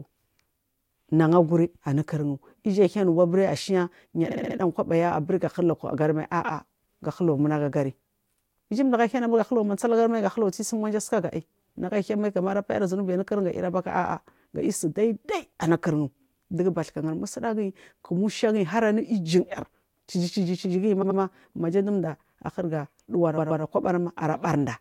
nagu jan aguri anu kurun iju aiyi huda nuba aburi ashna kobaya gahuri ah lagu munagu agari iju thagu aiyi hudanu ga hulagu munsai agarimai gahu lagu tsisum ivanja asukagu aiyi nagu huda mai gapayari zunubi anukurun ah ah gayisu daidai anu kurungu dugu bathuka gari musdagu ku mushaguyi harunu ijinyar chiji chiji guyi ma maja dumdum akhinaga duwana kobari arabarunda.